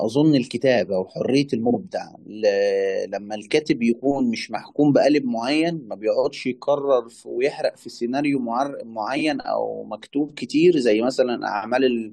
أظن الكتابة وحرية المبدع ل- لما الكاتب يكون مش محكوم بقالب معين ما بيقعدش يكرر في- ويحرق في سيناريو معر- معين أو مكتوب كتير زي مثلا أعمال ال-